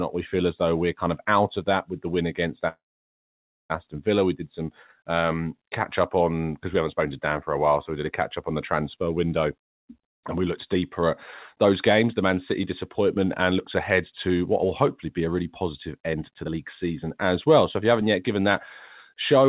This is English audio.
not we feel as though we're kind of out of that with the win against Aston Villa. We did some um, catch up on because we haven't spoken to Dan for a while, so we did a catch up on the transfer window and we looked deeper at those games, the Man City disappointment, and looks ahead to what will hopefully be a really positive end to the league season as well. So if you haven't yet given that show